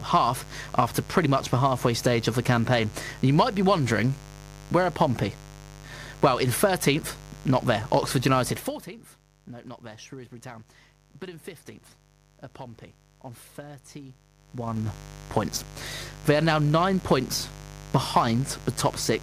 half after pretty much the halfway stage of the campaign. And you might be wondering, where are Pompey? Well, in 13th, not there. Oxford United, 14th, no, not there. Shrewsbury Town. But in 15th, a Pompey on 31 points. They are now nine points behind the top six.